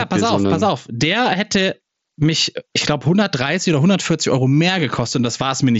ja, pass auf, so pass auf. Der hätte mich, ich glaube, 130 oder 140 Euro mehr gekostet und das war es mir